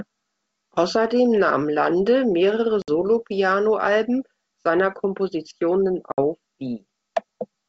Außerdem nahm Lande mehrere Solo Piano-Alben seiner Kompositionen auf, wie